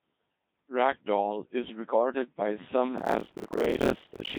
"Rag Doll" is regarded by some as the greatest